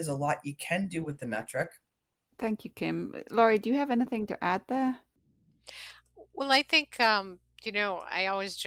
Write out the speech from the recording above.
a lot you can do with the metric. Thank you, Kim. Laurie, do you have anything to add there? Well, I think, um, you know, I always joke